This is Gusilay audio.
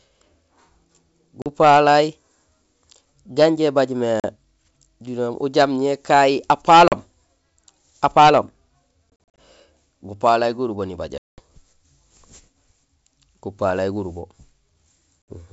Gupalay ganjé ibaaj mé duniyahoom; ujaam ñé kahi apaloom; apaloom, gupalaay gurubo nibajé; gupalay gurubo.